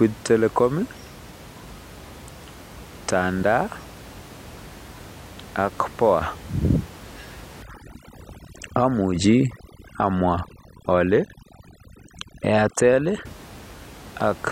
Telekom] iih [tandaa] iih ak [poa] amuchi amwa ole [Airtel] ak